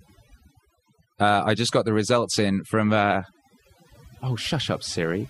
Uh, I just got the results in from. Uh, oh, shush up, Siri.